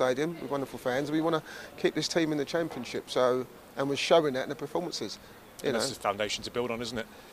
stadium with wonderful fans. We want to keep this team in the championship. So, and we're showing that in the performances. You and know, that's the foundation to build on, isn't it?